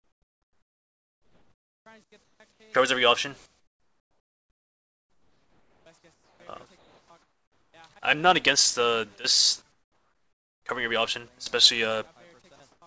Tries to get the tech change. Covers every option. I'm not against uh, this covering every option, especially uh,